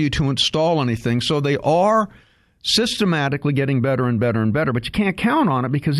you to install anything. So they are systematically getting better and better and better, but you can't count on it because